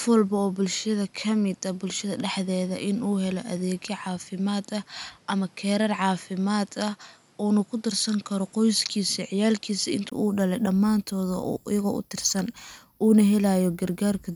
walbo oo bulshada kamid eh bulshada daxdedha in uu helo adegya cafimad ah ama karar cafimad ah, in uu kudarsan karo qoyskisa ciyalkisa inti uu dale damantodha iyago utirsan, uu na helayo gargarka